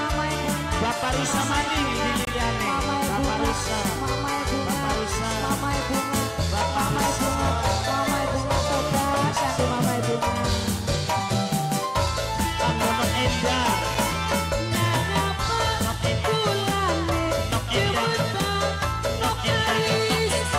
Mama Ibu Bapak Rusa mandi Mimine dia Bapak Rusa